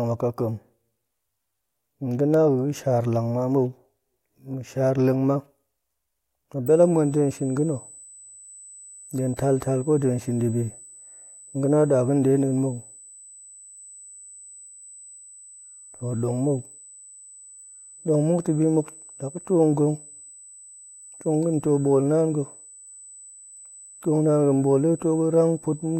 mak a ƙam, ga̱na ga̱ga̱ ga̱shar lang ma mou ma̱shar leng ma ma̱p dala muan de ga̱ shin ga̱na̱ ko dega̱ shin debi ga̱na daga̱ dadin mou to dong mou dong muk to bi muk la ga̱ to gong tong ga̱ to ɓool naan ga̱ kong naan ga̱ ɓool dega̱ to ga̱ too ga̱ rang kwut ma̱